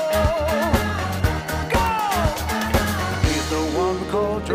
Go! He's the one we call